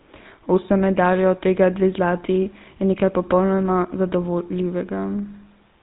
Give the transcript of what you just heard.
Osem medalj, od tega dve zlati, je nekaj popolnoma zadovoljivega.